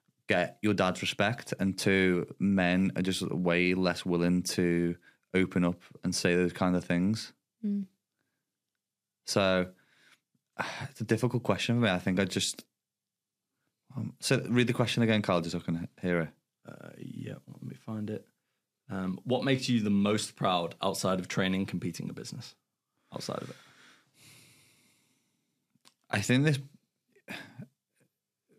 get your dad's respect, and two, men are just way less willing to open up and say those kind of things. Mm. So it's a difficult question for me. I think I just. Um, so read the question again, Carl, just so I can hear it. Uh, yeah, let me find it. Um, what makes you the most proud outside of training, competing, a business? Outside of it, I think this,